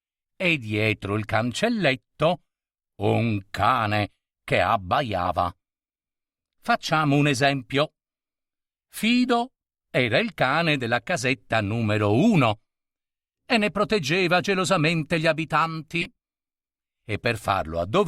e dietro il cancelletto un cane che abbaiava. Facciamo un esempio. Fido era il cane della casetta numero uno e ne proteggeva gelosamente gli abitanti. E per farlo a